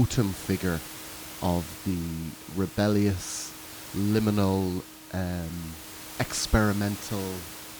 figure of the rebellious, liminal, um, experimental,